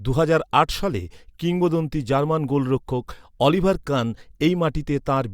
দুহাজার আট সালে কিংবদন্তি জার্মান গোলরক্ষক, অলিভার কান এই মাটিতে তাঁর